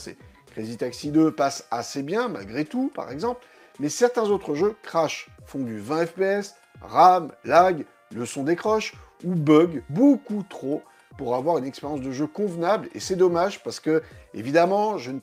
Crazy Taxi 2 passe assez bien, malgré tout, par exemple, mais certains autres jeux Crash, font du 20 FPS, RAM, lag, le son décroche ou bug beaucoup trop pour avoir une expérience de jeu convenable et c'est dommage parce que évidemment je ne